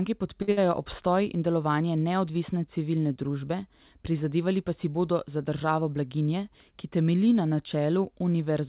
podpirajo obstoj in delovanje neodvisne civilne družbe, prizadevali pa si bodo za državo blaginje, ki temelji na načelu univerzalizma